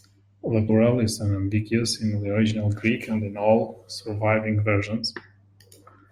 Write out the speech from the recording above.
The plural is unambiguous in the original Greek and in all surviving versions.